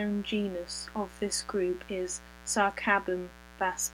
known genus of this group is "Sacabambaspis"